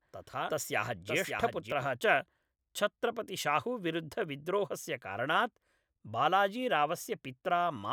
तथा तस्याः ज्येष्ठपुत्रः च छत्रपतिशाहूविरुद्धविद्रोहस्य कारणात् बालाजीरावस्य पित्रा